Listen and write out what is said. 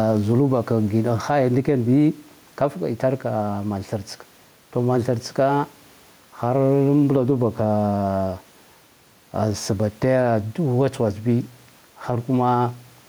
zulubaka giɗa khaya ndiken bi kaf kitar ka man thartsko to man thrtska har mbladu baka a sba te waj waj bi har kuma